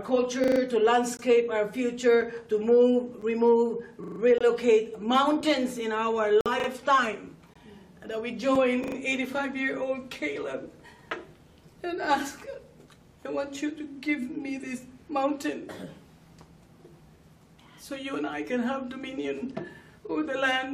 culture, to landscape our future, to move, remove, relocate mountains in our lifetime. And that we join 85-year-old Caleb and ask, I want you to give me this mountain so you and I can have dominion over the land,